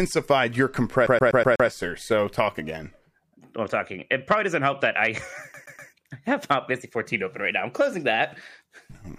intensified your compressor, so talk again. I'm talking. It probably doesn't help that I have Hot Fantasy 14 open right now. I'm closing that. Oh my